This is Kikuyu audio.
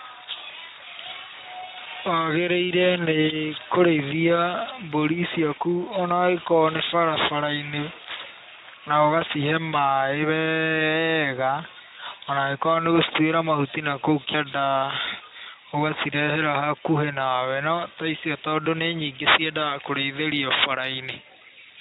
Wagĩrĩire nĩ kũrĩithia mbũri ciaku ona angĩkorwo nĩ barabara-inĩ, na ũgacihe maaĩ wega, ona angĩkorwo nĩ gũcitwĩra mahuti na kũu kĩanda ũgacirehera hakuhĩ na we. No ta icio tondũ nĩ nyingĩ ciendaga kũrĩithĩrio bara-inĩ.